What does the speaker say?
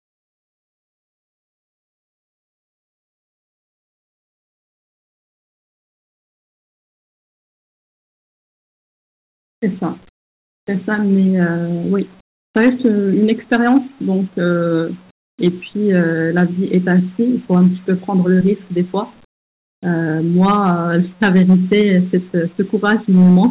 C'est ça, c'est ça, mais euh, oui, ça reste euh, une expérience, donc, euh, et puis euh, la vie est ainsi, il faut un petit peu prendre le risque des fois. Euh, moi, euh, la vérité, c'est, euh, ce courage, il me manque.